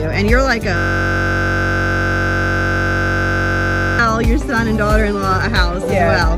And you're like a, sell your son and daughter-in-law a house yeah. as well.